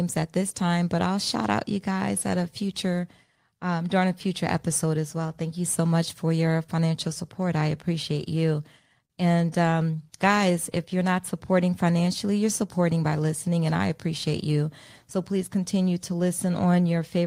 at this time, but I'll shout out you guys at a future um, during a future episode as well. Thank you so much for your financial support. I appreciate you. And um, guys, if you're not supporting financially, you're supporting by listening, and I appreciate you. So please continue to listen on your favorite